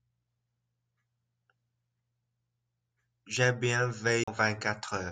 J’ai bien vieilli vingt-quatre heures.